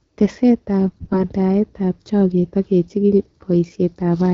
Tesetab bendaetab chooget ak kechigil boisetab